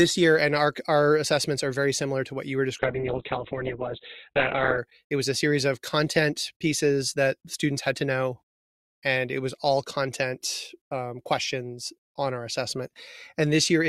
this year, and our our assessments are very similar to what you were describing. The old California was that our it was a series of content pieces that students had to know and it was all content um, questions on our assessment. And this year